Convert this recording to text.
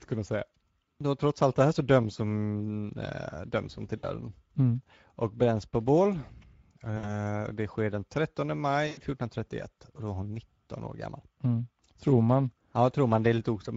inte kunna säga. Då, trots allt det här så döms hon, eh, döms hon till döden mm. och bränns på bål. Eh, det sker den 13 maj 1431 och då är hon 19 år gammal. Mm. Tror man. Ja, tror man. Det är lite oklart,